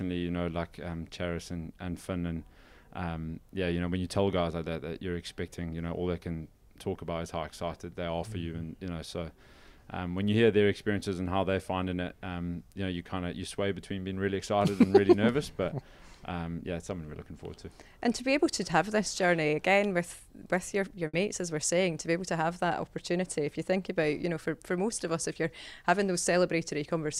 you know, like um, Charis and, and Finn. And um, yeah, you know, when you tell guys like that that you're expecting, you know, all they can talk about is how excited they are for you. Mm. And, you know, so um, when you hear their experiences and how they're finding it, um, you know, you kind of you sway between being really excited and really nervous. But um, yeah, it's something we're looking forward to. And to be able to have this journey again with with your, your mates, as we're saying, to be able to have that opportunity. If you think about, you know, for, for most of us, if you're having those celebratory